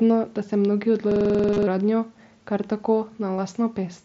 da se mnogi odločajo gradnjo kar tako na lastno pest.